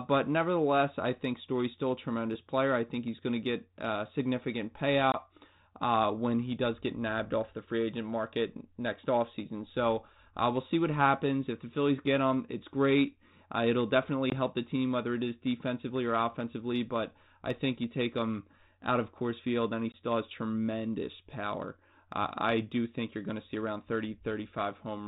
but nevertheless, I think Story's still a tremendous player. I think he's going to get a significant payout uh, when he does get nabbed off the free agent market next offseason. So uh, we'll see what happens. If the Phillies get him, it's great. Uh, it'll definitely help the team, whether it is defensively or offensively. But I think you take him out of Coors Field, and he still has tremendous power. Uh, I do think you're going to see around 30, 35 home